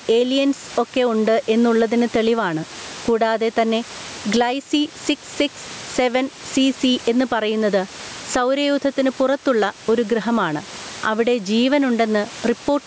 aliens ഒക്കെ ഉണ്ട് എന്ന് ഉള്ളതിന് തെളിവാണ് കൂടാതെ തന്നെ Gliese six six seven C C എന്ന് പറയുന്നത് സൗരയൂഥത്തിന് പുറത്തുള്ള ഒരു ഗ്രഹമാണ് അവിടെ ജീവനുണ്ടെന്ന് റിപ്പോർട്ട്